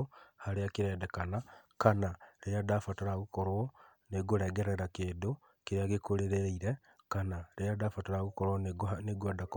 harĩa kĩrendekana kana rĩrĩa ndabatara nĩngũrengerera kindũ kĩrĩa gĩkũrĩrĩire kana rĩrĩa ndabatara gũkorwo nĩngũhanda